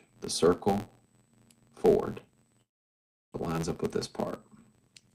the circle forward it lines up with this part.